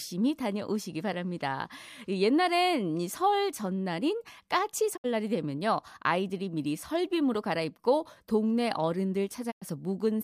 조심히 다녀오시기 바랍니다. 옛날엔 설 전날인 까치 까치 설날이 되면요. 아이들이 미리 설빔으로 갈아입고 동네 어른들 찾아가서 묵은